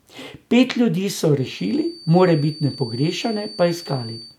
Pet ljudi so rešili, morebitne pogrešane pa iskali.